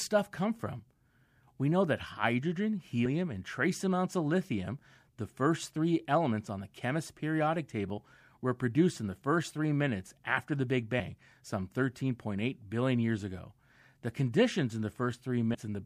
stuff come from? We know that hydrogen, helium, and trace amounts of lithium, the first three elements on the chemist's periodic table, were produced in the first three minutes after the Big Bang, some 13.8 billion years ago. The conditions in the first three minutes in the